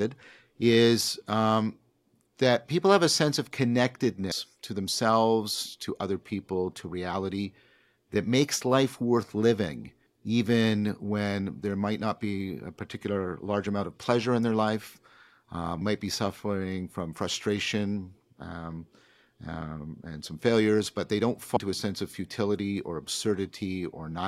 is um, that people have a sense of connectedness to themselves, to other people, to reality that makes life worth living even when there might not be a particular large amount of pleasure in their life, um, might be suffering from frustration um, um, and some failures, but they don't fall into a sense of futility or absurdity or